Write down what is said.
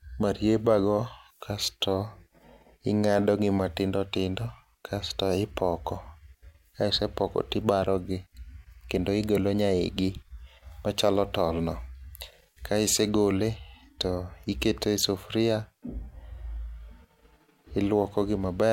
marieba go kasto ing'ado gi matindo tindo kasto ipoko ,ka isepoko to ibaro gi kendo igolo nya igi machalo tol no, ka isegole to ikete sufria ,iluoko gi maber